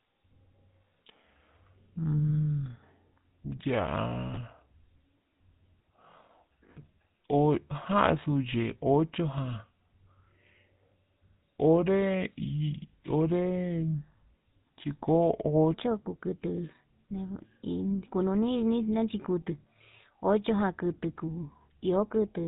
Ya'a jaxtuye ocho ján onre hi onre kicho ocho kukutu, nen kononini nan chikutu oyo ján kutuu kuu iho kutu